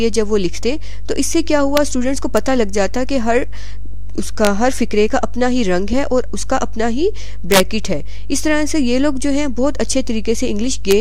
लिए जब वो लिखते तो इससे क्या हुआ स्टूडेंट्स को पता लग जाता कि हर उसका हर फ़िक्रे का अपना ही रंग है और उसका अपना ही ब्रैकेट है इस तरह से ये लोग जो हैं बहुत अच्छे तरीके से इंग्लिश गेन